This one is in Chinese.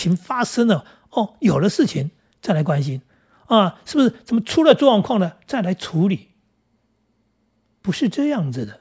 情发生了，哦，有了事情再来关心，啊，是不是？怎么出了状况了再来处理？不是这样子的，